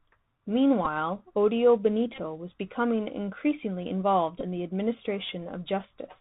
Meanwhile, Odio Benito was becoming increasingly involved in the administration of justice.